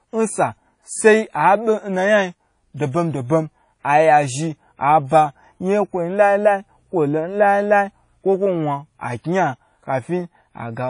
n sa sai abe nnayan yi dobom dobom aya zhi aba yan ye kwo lo n layi layi kafin agaho